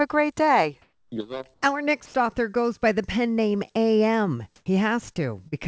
a great day. Our next author goes by the pen name AM. He has to,